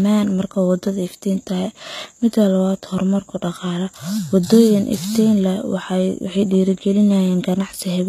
ammaan marka waddadu iftiintoo Mida labad waxawaye. Horumarka Dhaqaalaha Waddooyin iftiin leh waxay dhiirrigeliyaan ganacsiga